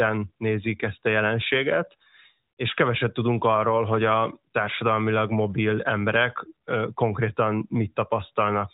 nézik ezt a jelenséget, és keveset tudunk arról, hogy a társadalmilag mobil emberek konkrétan mit tapasztalnak